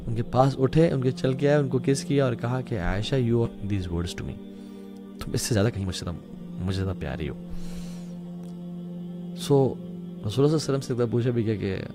उनके पास उठे उनके चल के आए उनको किस किया और कहा कि Ayesha you are these words to me तुम इससे ज़्यादा कहीं मुझसे तुम तो मुझे ज़्यादा प्यारी हो सो रसोल्ला वसलम से पूछा भी क्या